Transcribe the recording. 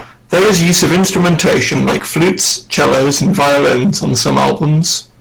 There is use of instrumentation like flutes, cellos and violins on some albums.